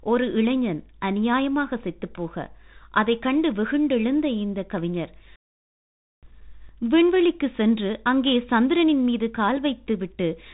ஒரு இளைஞன் அநியாயமாக செத்துப்போக அதை கண்டு வெகுண்டெழுந்த இந்த கவிஞர் விண்வெளிக்கு சென்று அங்கே சந்திரனின் மீது கால் விட்டு